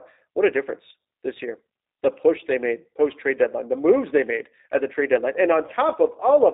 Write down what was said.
What a difference this year. The push they made post trade deadline, the moves they made at the trade deadline. And on top of all of